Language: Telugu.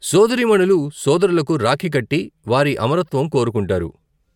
సోదరీమణులు సోదరులకు రాఖీ కట్టి వారి అమరత్వం కోరుకుంటారు.